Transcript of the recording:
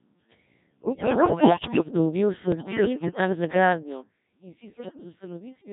V prvem, daljšem obdobju so zbirali denar za gradnjo, in sicer z ustanovitvijo